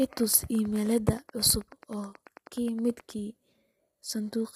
i tus iimaylyada cusub oo ka imid sanduuqayga